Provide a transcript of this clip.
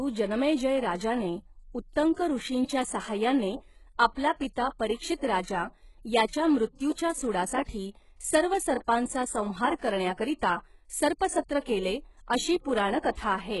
जनमेजय राजाने उत्तंकऋषींच्या साहाय्याने आपला पिता परीक्षितराजा याच्या मृत्यूच्या सूडासाठी सर्व सर्पांचा संहार करण्याकरीता सर्पसत्र केले अशी पुराणकथा आहे.